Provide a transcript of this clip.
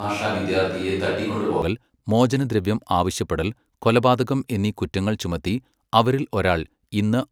ഭാഷാ വിദ്യാർത്ഥിയെ തട്ടിക്കൊണ്ടുപോകൽ, മോചനദ്രവ്യം ആവശ്യപ്പെൽ, കൊലപാതകം എന്നീ കുറ്റങ്ങൾ ചുമത്തി അവരിൽ ഒരാൾ ഇന്ന്